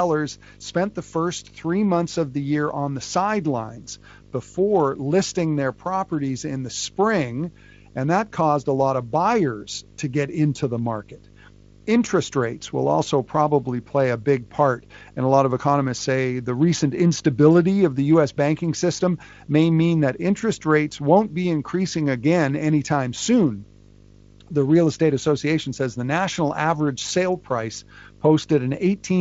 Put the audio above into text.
sellers spent the first three months of the year on the sidelines before listing their properties in the spring, and that caused a lot of buyers to get into the market. Interest rates will also probably play a big part. And a lot of economists say the recent instability of the US banking system may mean that interest rates won't be increasing again anytime soon. The Real Estate Association says the national average sale price posted an